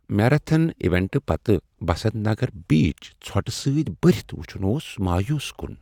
Marathon ایونٛٹہٕ پتہٕ بسنٛت نگر بیٖچ ژھۄٹہٕ سۭتۍ بٔرتھ وُچُھن اوس مایوٗس کن۔